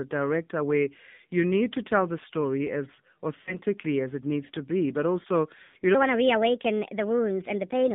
a director, where you need to tell the story as authentically as it needs to be, but also you don't want to reawaken the wounds and the pain